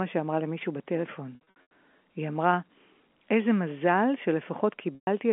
מה שאמרה למישהו בטלפון. היא אמרה, איזה מזל שלפחות קיבלתי